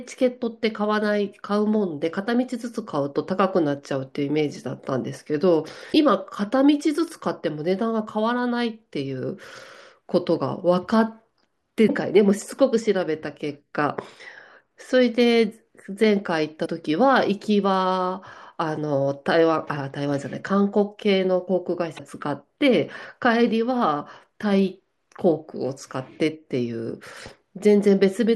チケットって買わない、買うもんで、片道ずつ買うと高くなっちゃうっていうイメージだったんですけど、今、片道ずつ買っても値段が変わらないっていうことが分かって、回ね、もうしつこく調べた結果、それで前回行った時は、行きは、あの、台湾、あ、台湾じゃない、韓国系の航空会社使って、帰りはタイ航空を使ってっていう、全然別